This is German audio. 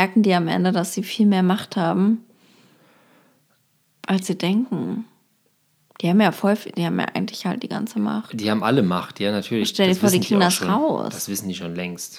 merken die am Ende, dass sie viel mehr Macht haben, als sie denken. Die haben ja voll, die haben ja eigentlich halt die ganze Macht. Die haben alle Macht, ja natürlich. Stell dir vor, die kriegen das raus. Das wissen die schon längst.